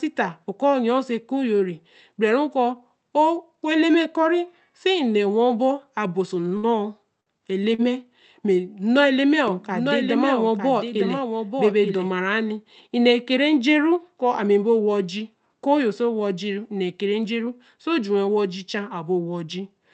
ti-ta o kōo yooh se kuu yo re gbere koo o ku eleme se nee wa bor a bāā oso nno eleme n nno eleme ka de-ihan ma wa obol eley be bedor mara nni enēē kere njeru kōō ami bo owa eji kuu se owa ojire enee ke re njeru so jor wen owa oji cha a o bo owa oji